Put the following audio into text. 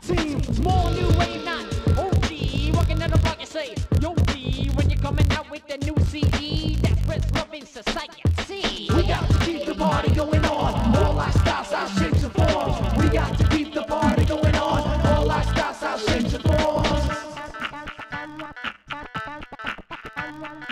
team. More new